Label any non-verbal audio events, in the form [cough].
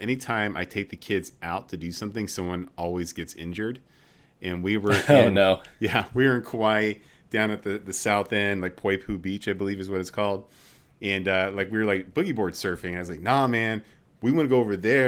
anytime I take the kids out to do something, someone always gets injured. And we were [laughs] oh no yeah we were in Kauai down at the, the south end like Poipu Beach I believe is what it's called, and uh, like we were like boogie board surfing. I was like nah man we want to go over there